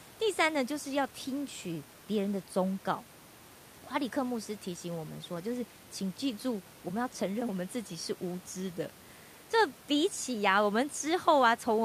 第三呢，就是要听取别人的忠告。华里克牧师提醒我们说，就是请记住，我们要承认我们自己是无知的。这比起呀，我们之后啊，从我